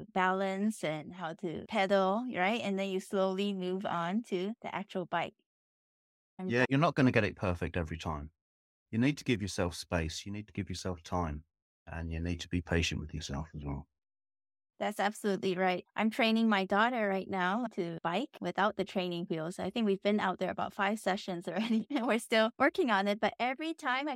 balance and how to pedal, right? And then you slowly move on to the actual bike. I'm yeah, you're not going to get it perfect every time. You need to give yourself space, you need to give yourself time, and you need to be patient with yourself as well. That's absolutely right. I'm training my daughter right now to bike without the training wheels. I think we've been out there about five sessions already and we're still working on it. But every time I